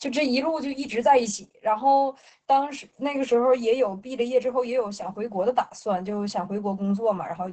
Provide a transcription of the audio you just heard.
就这一路就一直在一起，然后当时那个时候也有毕了业之后也有想回国的打算，就想回国工作嘛，然后